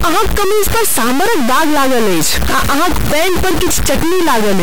अहाँक कमीज पर सांभरक दाग लागल अछि आ अहाँक पैंट पर किछु चटनी लागल